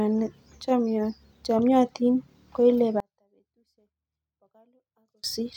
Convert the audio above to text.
Cheyomyotin koilebata betusiek pokolu ak kosir